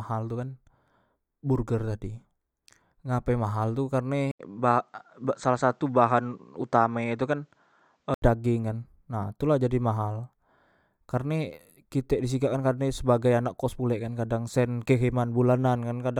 mahal tu kan burger tadi ngape mahal tu karne ba salah satu bahan utame tu kan e dageng kan na tu la jadi mahal karne kitek di sikak kan karne sebagai anak kos pulek kan kadang sen keheman bulanan kan kadang